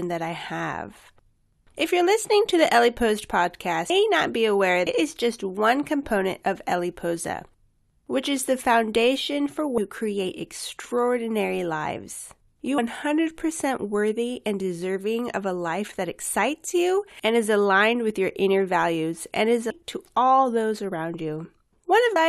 that I have. If you're listening to the Eleposed podcast, may not be aware it is just one component of Eleposa, which is the foundation for women who create extraordinary lives. You 100% worthy and deserving of a life that excites you and is aligned with your inner values and is a light to all those around you. One of desires